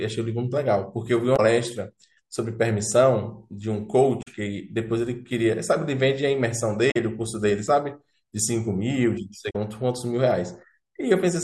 eu achei o livro muito legal, porque eu vi uma palestra sobre permissão de um coach que depois ele queria, sabe, ele vende a imersão dele, o curso dele, sabe? De cinco mil, de não sei quantos quantos mil reais. E eu pensei